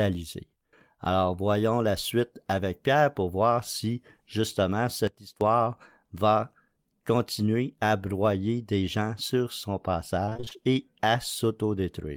paralyser. Alors voyons la suite avec Pierre pour voir si justement cette histoire va continuer à broyer des gens sur son passage et à s'autodétruire.